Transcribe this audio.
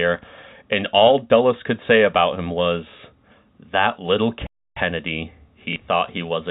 and all Dulles could say about him was, That little Kennedy, he thought he was a